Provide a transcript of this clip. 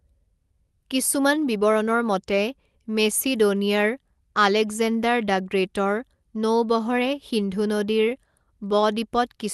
কিছুমান বিৱৰণৰ মতে মেচিডোনিয়াৰ আলেকজেণ্ডাৰ দ্য গ্ৰেটৰ নৌবহৰে সিন্ধু নদীৰ’বদ্বীপত